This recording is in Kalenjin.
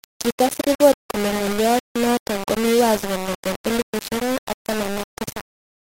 Kites ripot kole ng'olyot notok komii wazi kong'etee 2017